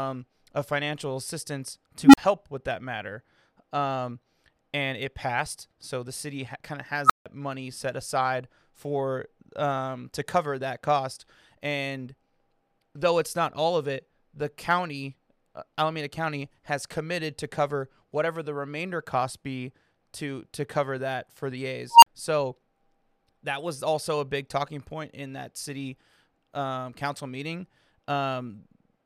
um, of financial assistance to help with that matter. Um, and it passed. So the city ha- kind of has that money set aside for um, to cover that cost. And though it's not all of it, the county, uh, Alameda County, has committed to cover whatever the remainder cost be to to cover that for the A's. So that was also a big talking point in that city um, council meeting. Um,